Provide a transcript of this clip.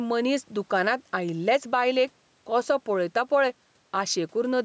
मनीस दुकानांत आयिल्लेच बायलेक कसो पळयता पळय आशेकूर